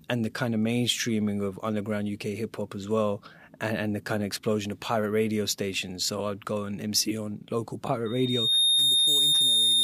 and the kind of mainstreaming of underground UK hip hop as well, and, and, the kind of explosion of pirate radio stations. So I'd go and MC on local pirate radio. This is before internet radio,